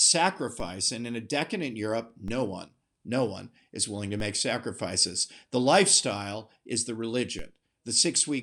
sacrifice. And in a decadent Europe, no one, no one is willing to make sacrifices. The lifestyle is the religion. The six week